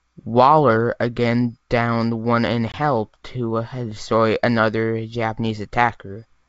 "Waller" again downed one and helped to destroy another Japanese attacker.